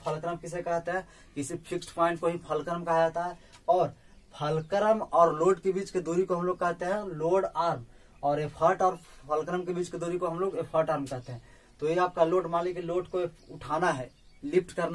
fulcrum किसे कहते हैं किसी फिक्स्ड पॉइंट को ही फलक्रम कहा जाता है और फलक्रम और लोड के बीच की दूरी को हम लोग कहते हैं लोड आर्म और एफर्ट और फलक्रम के बीच की दूरी को हम लोग एफर्ट आर्म कहते हैं तो ये आपका लोड मान लीजिए लोड को उठाना है लिफ्ट करना